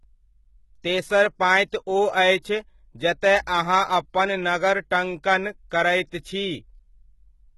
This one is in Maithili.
तेसर पाँति ओ अछि जतय अहाँ अपन नगर टङ्कण करैत छी।